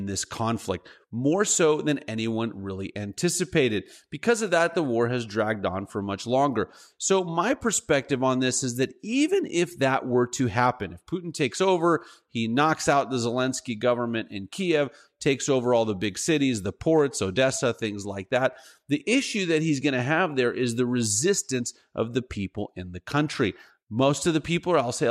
this conflict, more so than anyone really anticipated. Because of that, the war has dragged on for much longer. So, my perspective on this is that even if that were to happen, if Putin takes over, he knocks out the Zelensky government in Kiev, takes over all the big cities, the ports, Odessa, things like that, the issue that he's going to have there is the resistance of the people in the country. Most of the people, or I'll say a